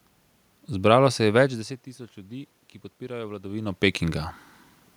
Zbralo se je več deset tisoč ljudi, ki podpirajo vladavino Pekinga.